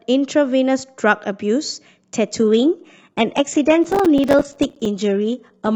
intravenous drug abuse tattooing and accidental needle stick injury